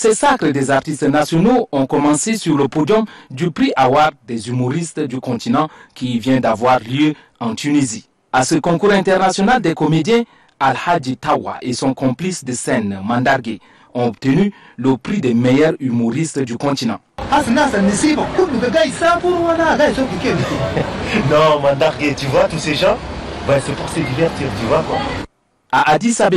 Ces sacres des artistes nationaux ont commencé sur le podium du prix Award des humoristes du continent qui vient d'avoir lieu en Tunisie. À ce concours international des comédiens, Al-Haji Tawa et son complice de scène, Mandargue, ont obtenu le prix des meilleurs humoristes du continent. Non, Mandargue, tu vois tous ces gens ben, C'est pour se divertir, tu vois quoi. À Addis